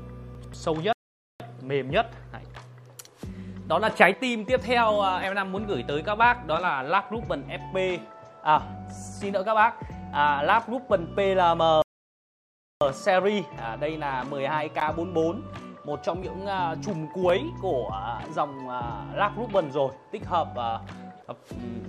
sâu nhất mềm nhất này. đó là trái tim tiếp theo à, em nam muốn gửi tới các bác đó là lab Ruben FP à xin lỗi các bác à, lab Ruben PLM series à, đây là 12K44 một trong những à, chùm cuối của à, dòng à, lab Ruben rồi tích hợp à,